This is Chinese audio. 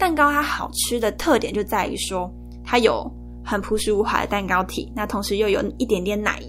蛋糕它好吃的特点就在于说，它有很朴实无华的蛋糕体，那同时又有一点点奶